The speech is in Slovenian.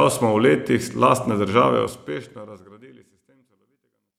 smo v letih lastne države uspešno razgradili sistem celovitega